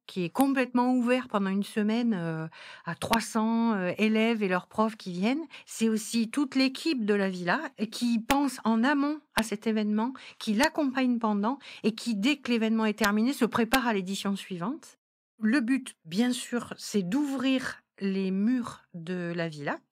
qui est complètement ouvert pendant une semaine euh, à 300 euh, élèves et leurs profs qui viennent. C'est aussi toute l'équipe de la villa qui pense en amont à cet événement, qui l'accompagne pendant et qui, dès que l'événement est terminé, se prépare à l'édition suivante. Le but, bien sûr, c'est d'ouvrir les murs de la villa,